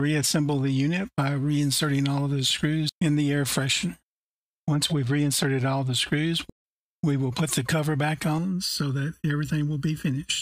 reassemble the unit by reinserting all of the screws in the air freshener. Once we've reinserted all the screws, we will put the cover back on so that everything will be finished.